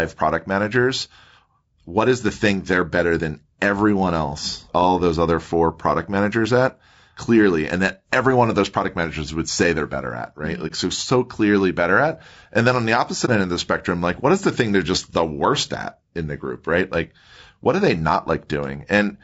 product managers, what is the thing they're better than everyone else, all those other four product managers at? Clearly, and that every one of those product managers would say they're better at, right? Like, so, so clearly better at. And then on the opposite end of the spectrum, like, what is the thing they're just the worst at in the group, right? Like, what do they not like doing? And